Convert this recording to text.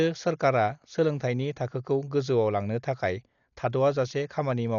सोरकारआ सोलोंथाइनि थाखोखौ गोजौआव लांनो थाखाय थाद'आजासे खामानि